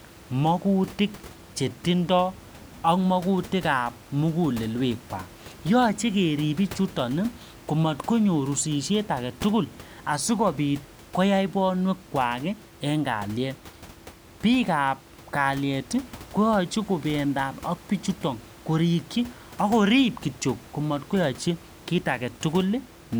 makutik chetindo ak makutik ab mugulelwekwak yoche kerib pichuton komotkonyor usishet aketugul asikopit koyai bonwek kwak ii en kalyet biik ab kalyet koyoche kobendat ak bichuton korikyi akorip kityok komot koyochi kit agetugul